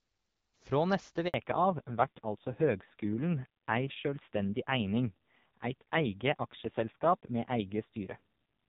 Frå neste veke av vert altså høgskulen ei sjølvstendig eining, eit eige aksjeselskap med eige styre.